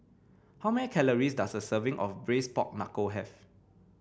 how many calories does a serving of braise Pork Knuckle have